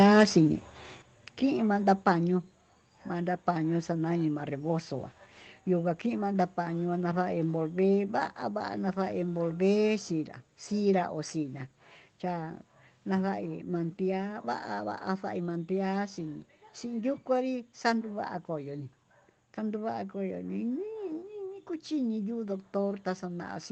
maxiaxhí kín kuanta kañuu mana pañó xanañé má reboxo ohá yuu vakuín manda pañó va involvii va'á vana'a xa'a envolver xinrá inrá oxiná, ya'á mankia maxhiá va'á va'á faí mankiá naxín xiyuu kuayii xando'o va'á koyoí, kanyuva'a koyo niñii nini kuchini yuu kuu doctór kaxunaxí